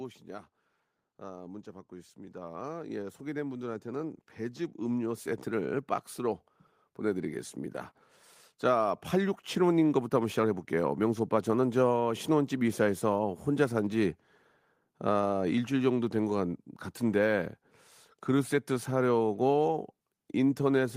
무엇이냐. 아, 문자 받고 있습니다. 예, 소개된 분들한테는 배즙 음료 세트를 박스로 보내드리겠습니다. 자, 8675님 거부터 한번 시작해 볼게요. 명수 오빠, 저는 저 신혼집 이사해서 혼자 산 지 아, 일주일 정도 된 것 같은데 그릇 세트 사려고 인터넷을